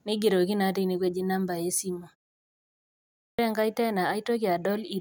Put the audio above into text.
neigeroki naa tinewueji inambai esimu ore enkae tena aitoki adol